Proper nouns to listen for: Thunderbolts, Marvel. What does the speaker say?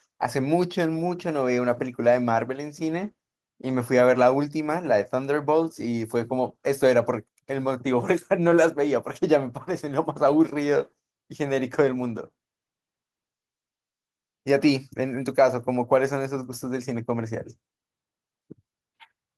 hace mucho, mucho no veía una película de Marvel en cine y me fui a ver la última, la de Thunderbolts, y fue como, esto era por el motivo por el cual no las veía, porque ya me parecen lo más aburrido y genérico del mundo. Y a ti, en, en tu caso, como cuáles son esos gustos del cine comercial.